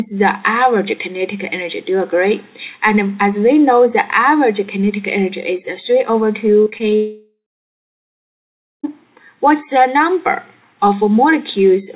the average kinetic energy. Do you agree? And as we know, the average kinetic energy is 3 over 2 kT. what's the number of molecules